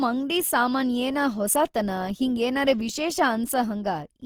ಅಂಗ್ಡಿ ಸಾಮಾನ್‌ ಏನಾ ಹೊಸಾತನಾ ಹಿಂಗ್ ಏನರೆ ವಿಶೇಷ ಅನ್ಸಹಂಗ